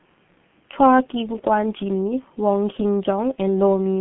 Chua Gim Guan Jimmy Wong Kin Jong and Lou Mee